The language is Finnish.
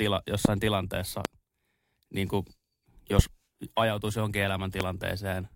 tila, jossain tilanteessa, niin kuin jos ajautuisi johonkin elämäntilanteeseen,